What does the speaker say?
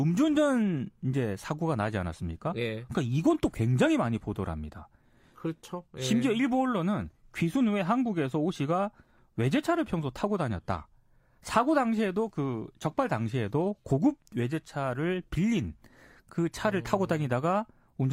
음주운전 이제 사고가 나지 않았습니까? 네. 그러니까 이건 또 굉장히 많이 보도를 합니다. 그렇죠. 네. 심지어 일부 언론은 귀순 후에 한국에서 오 씨가 외제차를 평소 타고 다녔다. 사고 당시에도 그 적발 당시에도 고급 외제차를 빌린 그 차를 음. 타고 다니다가